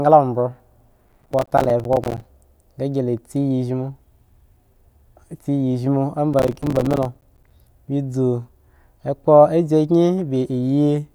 engla above gi kpo anti fyen ba yi